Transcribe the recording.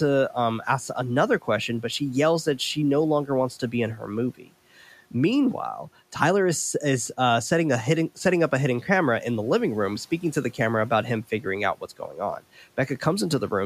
to um, ask another question but she yells that she no longer wants to be in her movie. Meanwhile, Tyler is is uh, setting a hidden, setting up a hidden camera in the living room, speaking to the camera about him figuring out what's going on. Becca comes into the room,